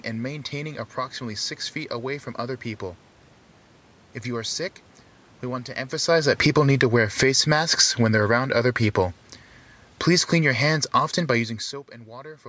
and maintaining approximately six feet away from other people. If you are sick, we want to emphasize that people need to wear face masks when they're around other people. Please clean your hands often by using soap and water for